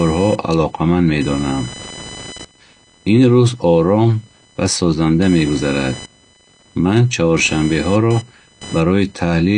корҳо алоқаманд медонам. Ин рӯз ором ва созанда мегузарад. Ман чаҳоршанбеҳоро барои таҳлил